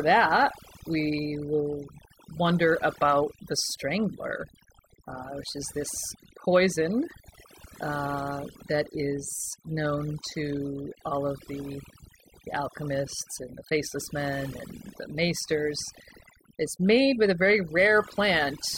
that, we will wonder about the Strangler, uh, which is this poison uh, that is known to all of the, the, alchemists and the faceless men and the maesters. It's made with a very rare plant,